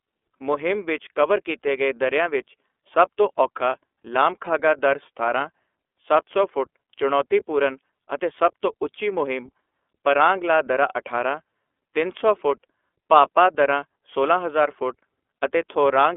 ਮੁਹਿੰਮ ਵਿੱਚ ਕਵਰ ਕੀਤੇ ਗਏ ਦੱਰਿਆਂ ਵਿੱਚ ਸਭ ਤੋਂ ਔਖਾ ਲਾਮਖਾਗਾ ਦੱਰਾ ਸਤਾਰਾਂ, ਸੱਤ ਸੌ ਫੁੱਟ ਚੁਣੌਤੀਪੂਰਨ ਅਤੇ ਸਭ ਤੋਂ ਉੱਚੀ ਮੁਹਿੰਮ ਪਰਾਂਗ ਲਾ ਦੱਰਾ ਅਠਾਰਾਂ, ਤਿੰਨ ਸੌ ਫੁੱਟ ਭਾ ਭਾ ਦੱਰਾ ਸੋਲਾਂ ਹਜ਼ਾਰ ਫੁੱਟ ਅਤੇ ਥੋਰਾਂਗ